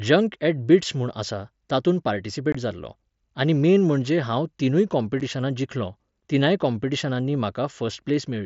Junk at BITS म्हूण आसा, तातूंत पार्टिसिपेट जाल्लों, आनी मेन म्हणजे हांव तिनूय कॉंपिटिशनां जिखलों, तिनांय कॉंपिटिशनांनी म्हाका फस्ट प्लेस मेळ्ळी.